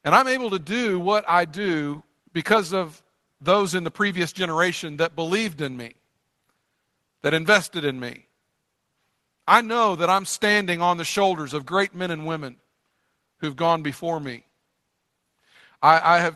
And I'm able to do what I do because of those in the previous generation that believed in me, that invested in me I know that I'm standing on the shoulders of great men and women who've gone before me. I, I have